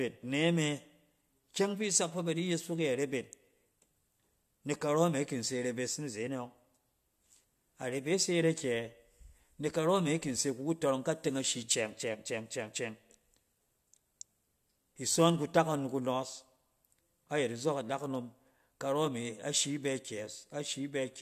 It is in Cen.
rebet neme. kyɔng fi sak fɛ ba di yes fok yɛ rebet, nek karɔ me kin se rebes ni izen e ɔng. Arebes e yet akyɛ? Nek karɔ me kin se ki kutɔrɔng, ka teng ashi cɛng-cɛng-cɛng-cɛng-cɛng. isɔɔn kutak ɔng niku nɔɔs, ayɛt izɔk adakunom, karɔ me, ashi bɛ kyɛs, ashi bɛ